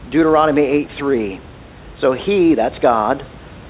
Deuteronomy 8 3. So he, that's God,